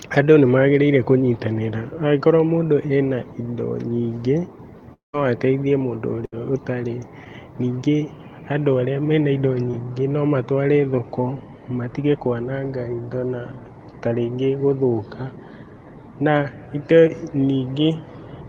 Andũ nĩmagĩrĩire kũnyitanĩra, angĩkorwo mũndũ ena indo nyingĩ, noateithie mũndũ ũrĩa ũtarĩ. Nyingĩ andũ arĩa mena indo nyingĩ nomatware thoko matige kwananga indo na tarĩngĩ gũthũka. Na indo nyingĩ